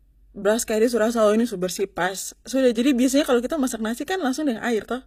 beras de su rasa ini su bersih pas sudah jadi biasa kita masak nasikan langsung dengan air toh